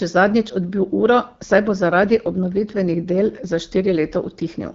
še zadnjič odbil uro, saj bo zaradi obnovitvenih del za štiri leta utihnil.